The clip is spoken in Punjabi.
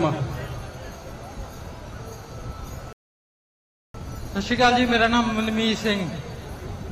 ਸਤਿ ਸ਼੍ਰੀ ਅਕਾਲ ਜੀ ਮੇਰਾ ਨਾਮ ਮਨਮੀਤ ਸਿੰਘ